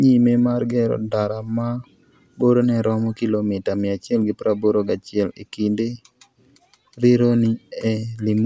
nyime mar gero ndara ma borne romo kilomita 181 e kind Rironi e